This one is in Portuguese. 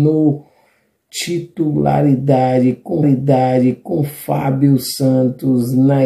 titularidade com Fábio Santos na